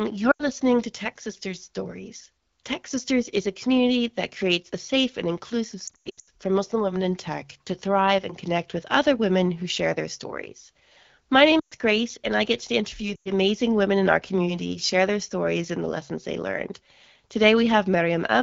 You're listening to Tech Sisters Stories. Tech Sisters is a community that creates a safe and inclusive space for Muslim women in tech to thrive and connect with other women who share their stories. My name Grace, and I get to interview amazing women in our community, share their stories and the lessons they learned. Today we have Miriam